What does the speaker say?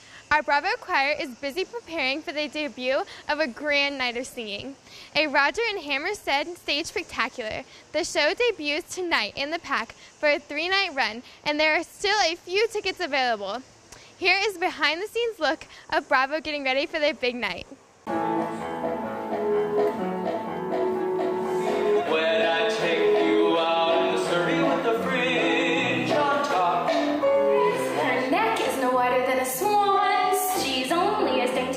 Our Bravo Choir is busy preparing for the debut of a grand night of singing, a Roger and Hammerstein stage spectacular. The show debuts tonight in the pack for a three-night run, and there are still a few tickets available. Here is behind-the-scenes look of Bravo getting ready for their big night.